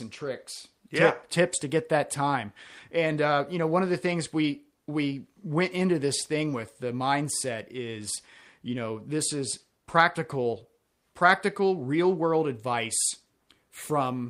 and tricks, yeah. tips to get that time. And, uh, you know, one of the things we, we went into this thing with the mindset is, you know, this is practical practical, real world advice from